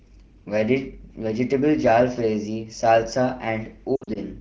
Vegetable Jalfrezi Salsa and Oden